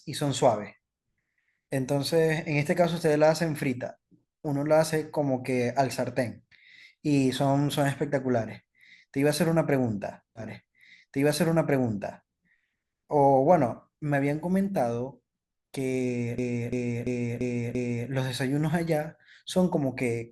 y son suaves. Entonces, en este caso ustedes la hacen frita. Uno la hace como que al sartén y son, son espectaculares. Te iba a hacer una pregunta. O bueno, me habían comentado que los desayunos allá son como que